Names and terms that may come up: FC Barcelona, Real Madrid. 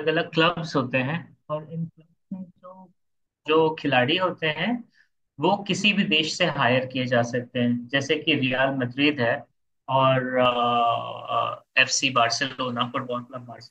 अलग क्लब्स होते हैं और इन क्लब्स में जो जो खिलाड़ी होते हैं वो किसी भी देश से हायर किए जा सकते हैं जैसे कि रियल मैड्रिड है और एफसी बार्सिलोना फुटबॉल क्लब